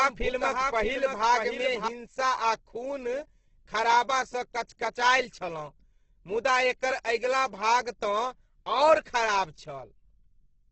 भुतहा फिल्मक पहिल भागमे हिंसा आ खून खराबासँ कचकचायल छलहुँ मुदा एकर अगिला भागतँ आर खराब छल।